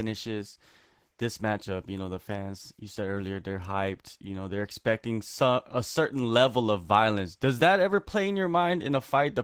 finishes. This matchup, you know, the fans, you said earlier, they're hyped. You know, they're expecting some, a certain level of violence. Does that ever play in your mind in a fight, the